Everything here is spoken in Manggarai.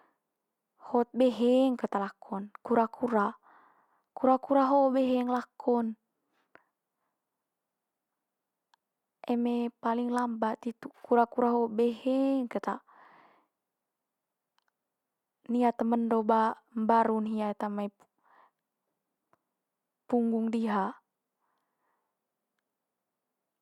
hot beheng keta lako'n kura kura. Kura kura ho'o beheng lako'n eme paling lambat hitu kura kura ho'o beheng keta. Nia te mendo ba mbaru'n hia eta mai pu punggung diha.